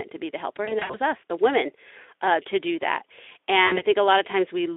meant to be the helper, and that was us, the women, uh, to do that. And think a lot of times we